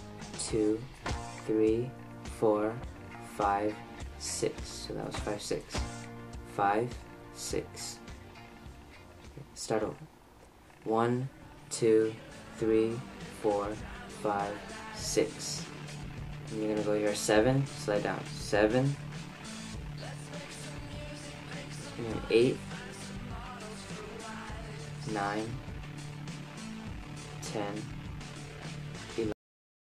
two, three, four, five, six. So that was five, six, five, six. Okay, start over. One, two, three, four, five, six you're gonna go here, seven, slide down, seven, and then eight, nine, ten, eleven,